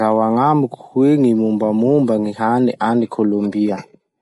agnamiko hoe gny mombamomba gny hany agny Kolombia?